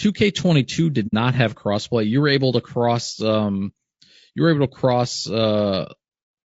2K22 did not have crossplay. You were able to cross. Um, you were able to cross uh,